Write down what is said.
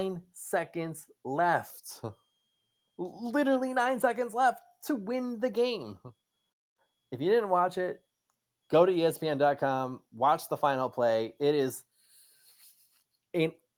seconds left. Literally nine seconds left to win the game. If you didn't watch it, Go to ESPN.com, watch the final play. It is a